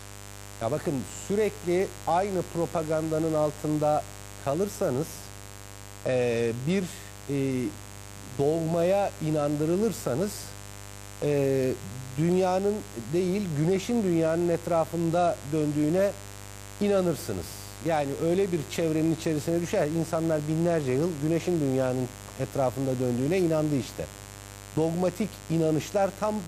Ya bakın sürekli aynı propagandanın altında kalırsanız e, bir e, doğmaya inandırılırsanız e, dünyanın değil güneşin dünyanın etrafında döndüğüne inanırsınız. Yani öyle bir çevrenin içerisine düşer. İnsanlar binlerce yıl güneşin dünyanın etrafında döndüğüne inandı işte. Dogmatik inanışlar tam